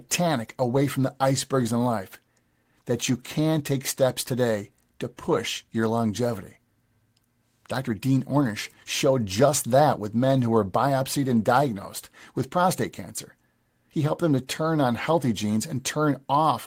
Titanic away from the icebergs in life, that you can take steps today to push your longevity. Dr. Dean Ornish showed just that with men who were biopsied and diagnosed with prostate cancer. He helped them to turn on healthy genes and turn off